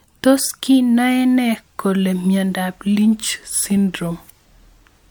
Tos kinae nee kole miondop lynch syndrome